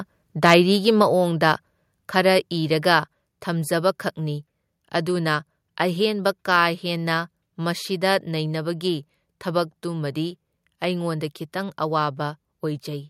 ꯗꯥꯏꯔꯤꯒꯤ ꯃꯑꯣꯡꯗ ꯈꯔ ꯏꯔꯒ ꯊꯝꯖꯕꯈꯛꯅꯤ, ꯑꯗꯨꯅ ꯑꯍꯦꯟꯕ ꯀꯥ ꯍꯦꯟꯅ ꯃꯁꯤꯗ ꯅꯩꯅꯕꯒꯤ ꯊꯕꯛꯇꯨꯃꯗꯤ ꯑꯩꯉꯣꯟꯗ ꯈꯤꯇꯪ ꯑꯋꯥꯕ ꯑꯣꯏꯖꯩ꯫